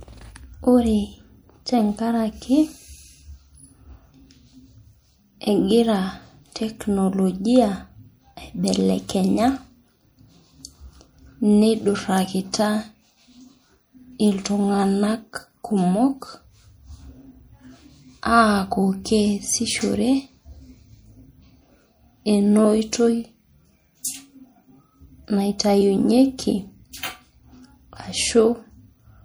Ore te nkaraki egira tecnologia aibelekenya neidurakita ltunganak kumok aaku kesishore ena oitoi naitayunyieki aashu